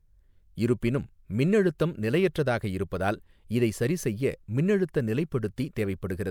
இருப்பினும், மின்னழுத்தம் நிலையற்றதாக இருப்பதால், இதை சரிசெய்ய மின்னழுத்த நிலைப்படுத்தி தேவைப்படுகிறது.